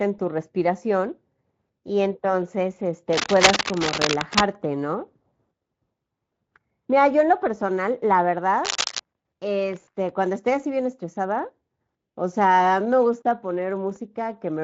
en tu respiración y entonces este puedas como relajarte, ¿no? Mira, yo en lo personal, la verdad, este, cuando estoy así bien estresada, o sea, me gusta poner música que me